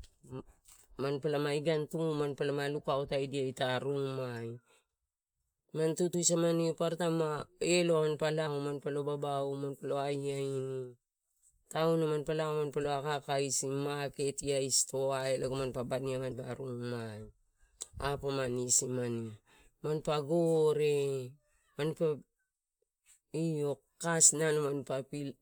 manipala lukautadia tamani tutu samani paparataim eloai lao mamapa lo akaakaisi maketiai, stoai lago manpa baniabanima rumai opomani isimani tampa gore baniabaima rumai apomani isi mani tampa gore nalo kas